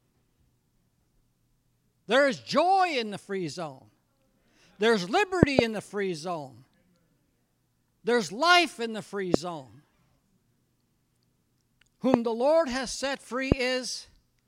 There is joy in the free zone. There's liberty in the free zone. There's life in the free zone. Whom the Lord has set free is.